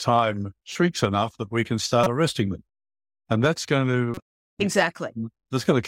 time shrinks enough that we can start arresting them. And that's going to exactly that's going to